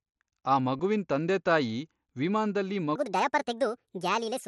ಆ ಮಗುವಿನ್ ತಂದೆತಾಯಿ ವಿಮಾನ್ದಲ್ಲಿ ಮಗುದ್ ಡಯಾಪರ್ ತೆಗ್ದು ಗ್ಯಾಲಿಲೇ